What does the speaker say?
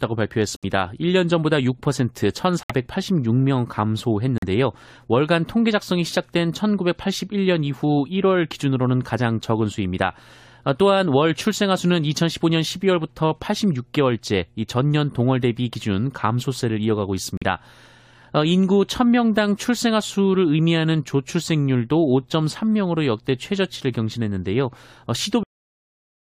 발표했습니다. 1년 전보다 6% 1,486명 감소했는데요. 월간 통계 작성이 시작된 1981년 이후 1월 기준으로는 가장 적은 수입니다. 어, 또한 월 출생아 수는 2015년 12월부터 86개월째 이 전년 동월 대비 기준 감소세를 이어가고 있습니다. 어, 인구 1000명당 출생아 수를 의미하는 조출생률도 5.3명으로 역대 최저치를 경신했는데요. 어, 시도별로는 세종시가